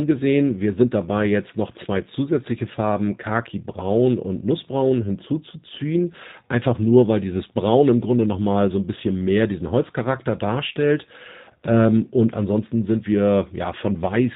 angesehen. Wir sind dabei, jetzt noch zwei zusätzliche Farben, Kaki Braun und Nussbraun, hinzuzuziehen. Einfach nur, weil dieses Braun im Grunde nochmal so ein bisschen mehr diesen Holzcharakter darstellt. Ähm, und ansonsten sind wir ja von Weiß,